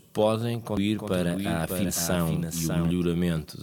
podem contribuir para a afinação e o melhoramento